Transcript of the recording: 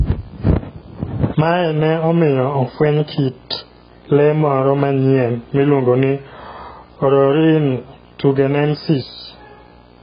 Mae ne omiyo ofweny kit kit le moro manyien miluongo ni Orrorin tugenensis.